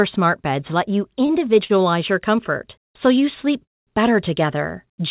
smart beds let you individualize your comfort so you sleep better together.